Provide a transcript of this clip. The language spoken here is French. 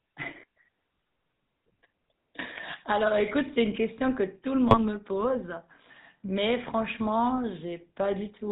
Alors écoute, c'est une question que tout le monde me pose, mais franchement, j'ai pas du tout